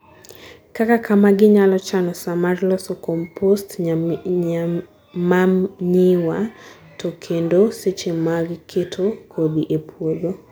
kaka kamaa, ginyalo chano saa mar loso composed manyiwa to kendo seche mag keto kodhi ei puodho